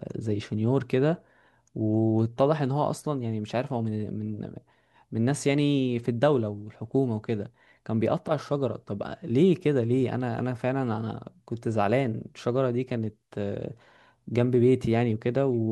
زي شنيور كده واتضح ان هو اصلا يعني مش عارف هو من من من ناس يعني في الدولة والحكومة وكده كان بيقطع الشجرة طب ليه كده ليه انا انا فعلا انا كنت زعلان الشجرة دي كانت آه، جنب بيتي يعني وكده